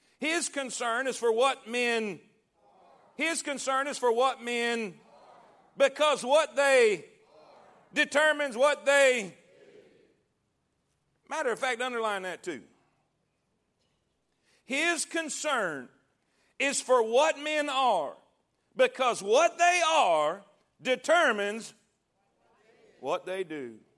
His concern is for what men his concern is for what men because what they determines what they Matter of fact, underline that too. His concern is for what men are because what they are determines what they do.